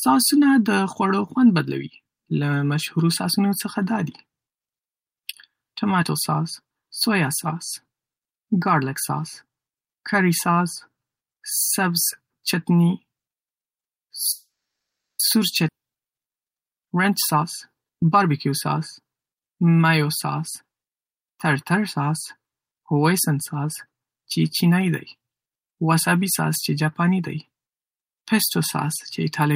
ساسونه د خواړو خوند بدلوي. له مشهورو ساسونو څخه دادي: ټماټو ساس، سویا ساس، ګارلک ساس، کری ساس، سبز چټني، سور چټني، رنچ ساس، باربیکیو ساس، میو ساس، ترتر ساس، هویسن ساس چه چینایي دی، واسابي ساس چه جاپاني دی، پستو سای .چه ایتالوی